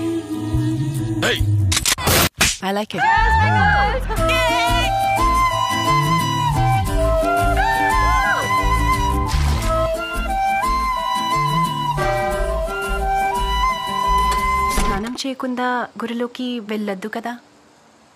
I like it లేకుండా గురిలోకి వెళ్ళొద్దు కదా